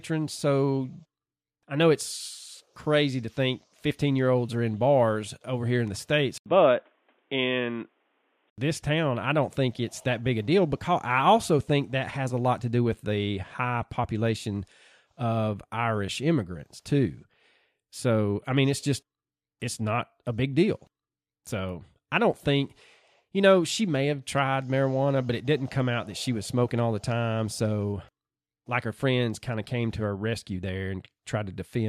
patrons. So I know it's crazy to think 15 year olds are in bars over here in the States, but in this town, I don't think it's that big a deal because I also think that has a lot to do with the high population of Irish immigrants too. So, I mean, it's just, it's not a big deal. So, I don't think, you know, she may have tried marijuana, but it didn't come out that she was smoking all the time. So, like her friends kind of came to her rescue there and tried to defend